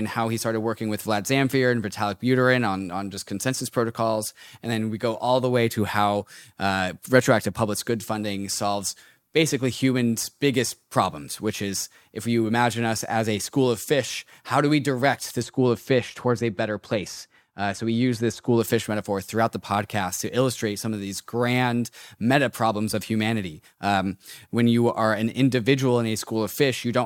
and how he started working with Vlad Zamfir and Vitalik Buterin on, on just consensus protocols. And then we go all the way to how uh, retroactive public good funding solves basically humans' biggest problems, which is if you imagine us as a school of fish, how do we direct the school of fish towards a better place? Uh, so we use this school of fish metaphor throughout the podcast to illustrate some of these grand meta problems of humanity. Um, when you are an individual in a school of fish, you don't